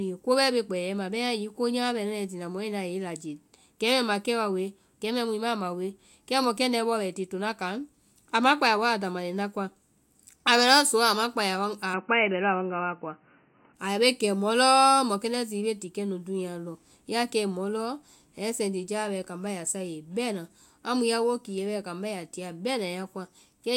ye. ko bɛɛ be kpɛya i ma. Bɛmaã hiŋi ko nyamaã bɛ nana i tina mɔɛ i na a yɛ i lajii, kɛmɛ ma kɛ wa woe, kɛmɛ mo i ma a ma woe, kɛ mɔkɛndɛ́ bɔɔ bɛ ai ti tona kaŋ, a ma kpai a bɔ adama leŋ la koa. A bɛ lɔɔ suɔ a kpai bɛ a waŋga waa koa, a bee kɛ mɔ lɔɔ, mɔkɛndɛ́ zi i bee ti kɛnu dúunya lɔ. Ya kɛe mɔ lɔ, sɛitija bɛɛ kambá ya sáa i ye bɛɛna amu ya woo kiɛ bɛ kambá ya tia bɛna ya koa. Kɛ